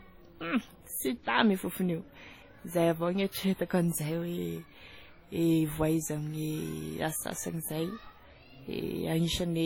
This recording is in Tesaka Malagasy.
hum sy tamy e fofon'io, izay avao gn'eritreretiko an'izay hoe e voay izy ame gn'ansansagn' izay e agnisany e